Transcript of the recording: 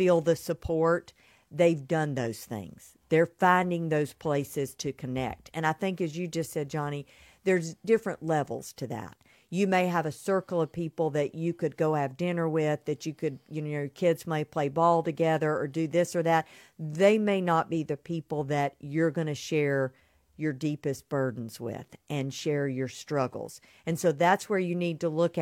feel the support, they've done those things. They're finding those places to connect. And I think, as you just said, Johnny, there's different levels to that you may have a circle of people that you could go have dinner with, that you could, you know, your kids may play ball together or do this or that. They may not be the people that you're going to share your deepest burdens with and share your struggles. And so that's where you need to look